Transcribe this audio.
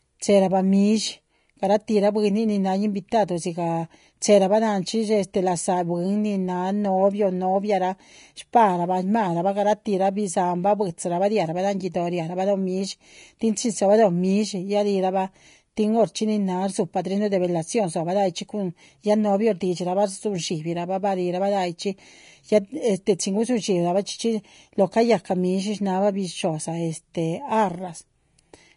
Chéherabah midshí garatihra bwínin nin náha invitado dzigah chéherabah láhan chxí este la´za bwín nin náha novio noviaraa shpáha shmáraa bah garatih, bidzáhanbah. buidzira bah riárbah láhan guido´ riah rabah lóho midshí, tin chin dzóhobaloho midshí ya rihirabah tin horchxí nin náha rdzúhu padrino de velación dzóhbah láyichxí. cuhun ya novio shdidxírah bah rzuhun dxíbirah bah, bah rih rabah láha yi chxí ya este chin gudzin dxibirah bah chxí chxí lóho cayahca midhsí shnáh bah bisho´dza. este arras,